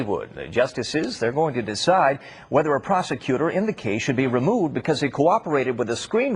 The justices, they're going to decide whether a prosecutor in the case should be removed because he cooperated with the screenwriter